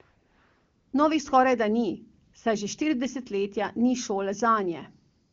Novih skorajda ni, saj že štiri desetletja ni šole zanje.